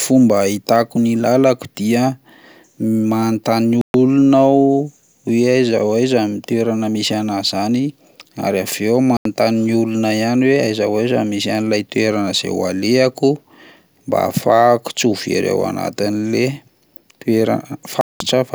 fomba ahitako ny lalako dia manontany olona aho hoe aiza ho aiza ny toerana misy anahy izany, ary aveo aho manontany olona ihany hoe aiza ho aiza misy ilay toerana izay ho alehako mba ahafahako tsy ho very ao anty le toerana- faritra